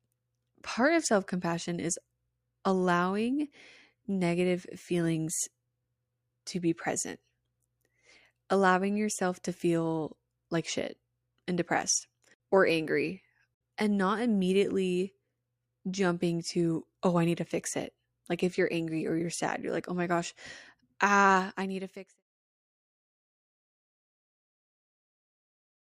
part of self compassion is allowing negative feelings to be present, allowing yourself to feel like shit and depressed or angry, and not immediately jumping to, oh, I need to fix it. Like if you're angry or you're sad, you're like, oh my gosh, ah, I need to fix it. Like, w- w- what do I do? Like,